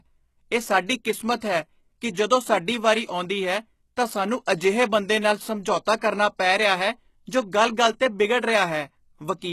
ਇਹ ਸਾਡੀ ਕਿਸਮਤ ਹੈ ਕੀ ਜਦੋਂ ਸਾਡੀ ਵਾਰੀ ਆਉਂਦੀ ਹੈ ਤਾਂ ਸਾਨੂੰ ਅਜਿਹੇ ਬੰਦੇ ਨਾਲ ਸਮਝੌਤਾ ਕਰਨਾ ਪੇ ਰਿਹਾ ਹੈ ਜੋ ਗੱਲ ਗੱਲ 'ਤੇ ਬਿਗੜ ਰਿਹਾ ਹੈ ਵਕੀਲ